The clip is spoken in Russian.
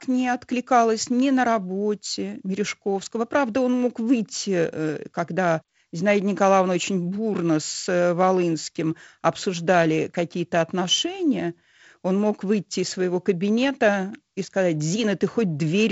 не откликалось ни на работе Мережковского. Правда, он мог выйти, э, когда Зинаида Николаевна очень бурно с э, Волынским обсуждали какие-то отношения – он мог выйти из своего кабинета и сказать, «Зина, ты хоть дверь